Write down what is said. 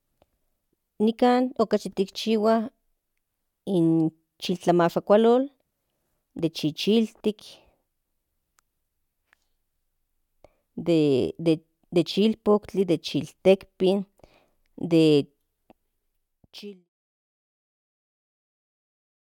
Nikan okachi tikchihua in chiltlamashkualotl de chichiltik chilpotli de chiltekpin chili de shushuktik